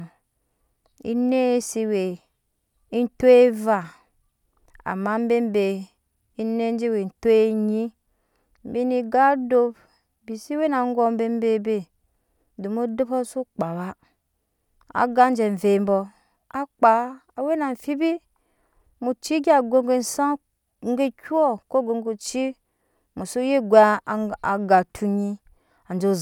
enep se we etok vaa ama bebe enep je we eok vaa ama bebe enep je we etok nyi bi ga edap bi se we na angom bebebe odoposu kpa ba agya je abuwei aka awe na amfibi mu cu egya go ge soŋ gogo kyo ko gogo cii mu sunyi gai aga tonyi ajo